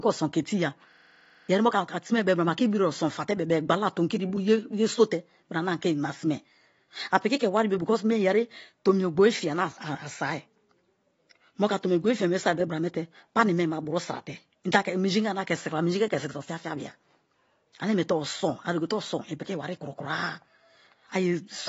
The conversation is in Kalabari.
piki oso̱n ke tiya yeri moku a simai bara a ke birie oson fate bebe-e gbala tomi kiri ibu ye sote̱ bra ane ani ke inina simai a piki ke wa bio because yeri tomina ogbo be fiye ane asoi be bra me te̱ pani ame-e ma buru sira te minji ingeri ana ke sikiriwa i a̱ minji ingeri ke sikiri so fiafia bia ane miete oso̱n a dukute oson piki iwari kuro kura-a a ye soi